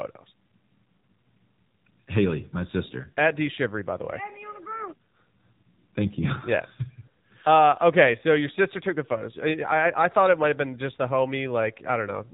photos. Haley, my sister. At D Shivery, by the way. Thank you. Yeah. Uh, okay, so your sister took the photos. I, I, I thought it might have been just the homie, like I don't know,